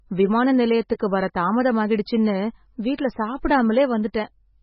விமான நிலையத்துக்கு வர தாமதமாகிடுச்சுன்னு வீட்ல சாப்பிடாமலே வந்துட்டேன்.